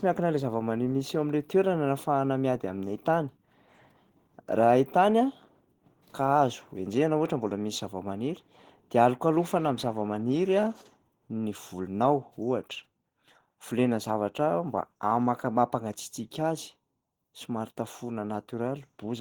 miankina an'lay zava-mani- misy eo am'lay toerana no ahafahana miady amin'ny hain-tany. Raha hain-tany a, ka azo enjehana ohatra mbola misy zava-maniry dia alokalofana am'zava-maniry a ny volinao ohatra. Volena zavatra mba hamaka- mba hampangatsiatsiaka azy, somary tafoana natioraly bozaka